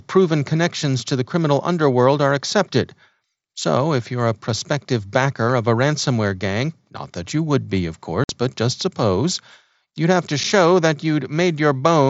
proven connections to the criminal underworld are accepted. So, if you're a prospective backer of a ransomware gang, not that you would be, of course, but just suppose, you'd have to show that you'd made your bones,